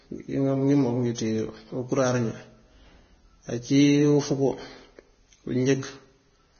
ngiimobëngi ţí unkúrarinji ací: úfuungu, ngëënjënk